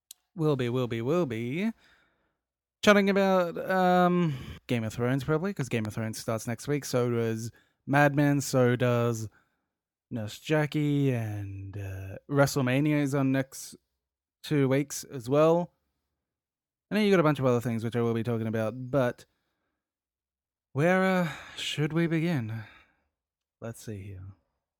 will be, will be, will be chatting about um, Game of Thrones probably because Game of Thrones starts next week. So does Mad Men. So does Nurse Jackie, and uh, WrestleMania is on next two weeks as well. I know you got a bunch of other things which I will be talking about, but where uh, should we begin? Let's see here.